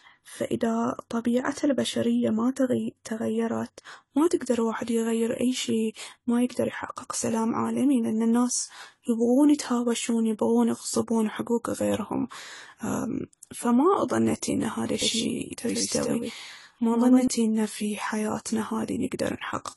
فإذا طبيعة البشرية ما تغيرت، ما تقدر الواحد يغير أي شي، ما يقدر يحقق سلام عالمي لأن الناس يبغون يتهاوشون، يبغون يغصبون حقوق غيرهم. فما ضنتي ان هاذا الشي يستوي، ما ضنتي ان في حياتنا هاذي نقدر نحقق